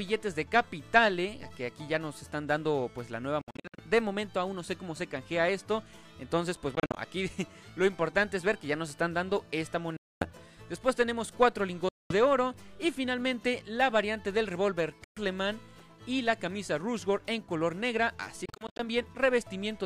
billetes de capitale, que aquí ya nos están dando pues la nueva moneda. De momento aún no sé cómo se canjea esto. Entonces, pues bueno, aquí lo importante es ver que ya nos están dando esta moneda. Después tenemos 4 lingotes de oro. Y finalmente la variante del revólver Catleman y la camisa Rushgore en color negra, así como también revestimiento